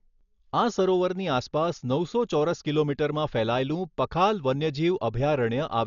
આ સરોવરની આસપાસ નવસો ચોરસ કિલોમીટરમાં ફેલાયેલું પખાલ વન્યજીવ અભયારણ્ય